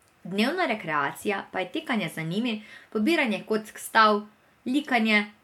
Dnevna rekreacija pa je tekanje za njimi, pobiranje kock s tal, likanje